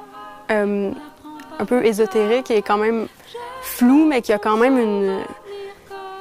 hum, un peu ésotérique et quand même flou, mais qui a quand même une,